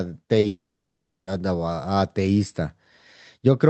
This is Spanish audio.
teísta, verdad, o a- ateísta. Yo creo